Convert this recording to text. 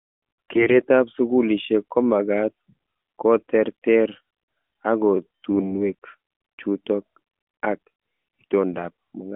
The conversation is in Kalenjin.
Keret ab sukulishek komakat koterter ako tungwek chutok ang itondo ab mungaret.